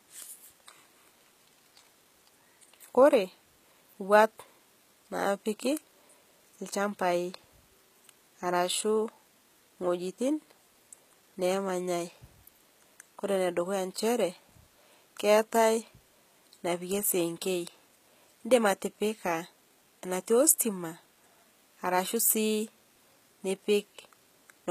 oree wuat napiki ilchambai arashuu iwejitin neemanyai oree enedukuya enjere keetai enapiki esikenkei indim atipika atii ostimaa